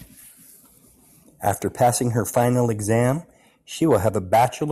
After passing her final exam she will have a bachelor